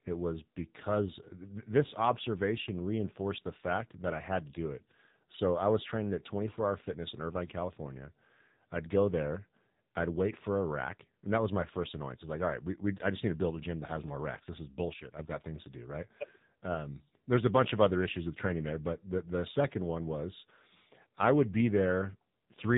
it was because th- this observation reinforced the fact that i had to do it so i was training at 24 hour fitness in irvine california i'd go there i'd wait for a rack and that was my first annoyance it's like all right we, we i just need to build a gym that has more racks this is bullshit i've got things to do right um, there's a bunch of other issues with training there, but the, the second one was I would be there three